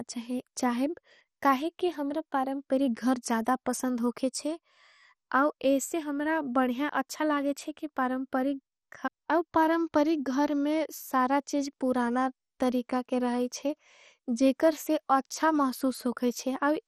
चाहें चाहें क्योंकि हमरा परंपरी। घर ज़्यादा पसंद होके छे अव एसे हमरा बढ़िया अच्छा लागे। छे कि परंपरी घर अव परंपरी घर में सारा चेज पुराना तरीका। के रही छे जे कर से अच्छा महसूस होके छे अव